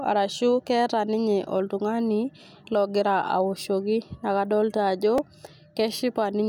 ashu keeta ninye logira aoshoki ,naa kadolta ajo keshipa ninye